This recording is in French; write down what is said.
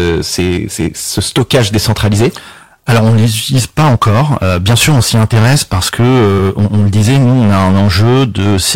ce stockage décentralisé alors on ne utilise pas encore. Euh, bien sûr, on s'y intéresse parce que, euh, on, le disait, nous, on a un enjeu de